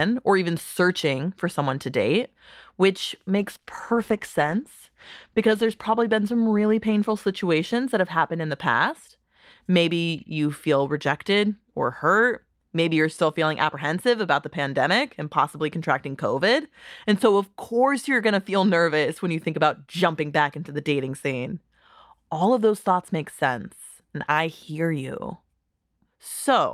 or even searching for someone to date, which makes perfect sense because there's probably been some really painful situations that have happened in the past. Maybe you feel rejected or hurt. Maybe you're still feeling apprehensive about the pandemic and possibly contracting COVID. And so, of course, you're going to feel nervous when you think about jumping back into the dating scene. All of those thoughts make sense, and I hear you. So,